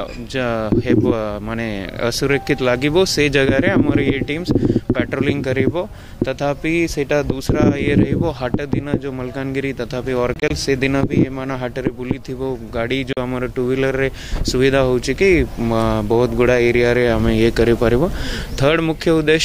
माने असुरक्षित लगे से जगार आमर ये टीम्स पेट्रोलिंग कर तथापि से दूसरा ये रही हाट दिन जो मलकानगिरी तथापि ऑर्केल से दिन भी मान हाटे बुली थो गाड़ी जो आम टू ह्विलर रे सुविधा हो बहुत गुड़ा एरिया रे ये कर थर्ड मुख्य उद्देश्य